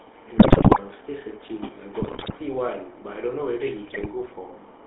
i don't know ah I still searching I got see one but i don't know whether he can go for